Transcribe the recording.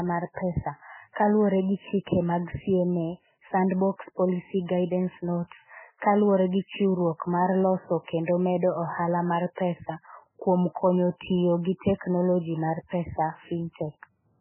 mar pesa, kaluwore gi chike mag CMA Sandbox Policy Guidance Notes (PGN), kaluwore gi chiwruok mar loso kendo medo ohala mar pesa kuom konyo tiyo gi teknoloji mar pesa (fintech).